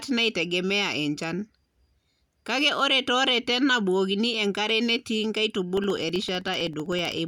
naitegemea enchan, kake ore too rreten naabukokini enkare netii nkaitubulu erishata e dukuya